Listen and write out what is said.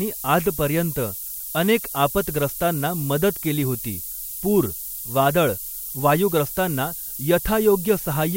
आजपर्यंत अनेक आपतग्रस्तांना मदत केली होती, पूर, वादळ, वायुग्रस्तांना यथायोग्य सहाय्य